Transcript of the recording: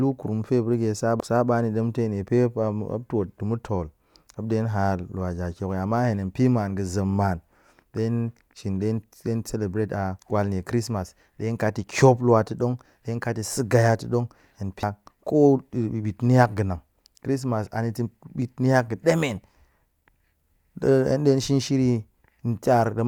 lu kurung ga̱fe muop rige saba, saba ni detai niefe muop twot nde ma̱ tol muop de haar lua jaki hok, ama hen hen piman ga̱ zem man de shit de de celebrate a kwal nie chrismas de kat ta̱ tuop lua ta̱ tong, de kat sa̱ gaya ta tong hen pi ka ko bit niak ga̱nang. Chrismas ta̱ bit niak ga̱ demen hen de shin shiri nɗa̱a̱n taar la